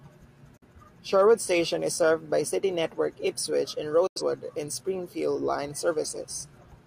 Sherwood station is served by City network Ipswich and Rosewood and Springfield line services.